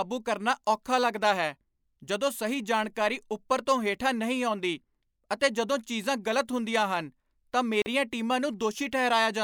ਕਾਬੂ ਕਰਨਾ ਔਖਾ ਲੱਗਦਾ ਹੈ ਜਦੋਂ ਸਹੀ ਜਾਣਕਾਰੀ ਉੱਪਰ ਤੋਂ ਹੇਠਾਂ ਨਹੀਂ ਆਉਂਦੀ ਅਤੇ ਜਦੋਂ ਚੀਜ਼ਾਂ ਗ਼ਲਤ ਹੁੰਦੀਆਂ ਹਨ ਤਾਂ ਮੇਰੀਆਂ ਟੀਮਾਂ ਨੂੰ ਦੋਸ਼ੀ ਠਹਿਰਾਇਆ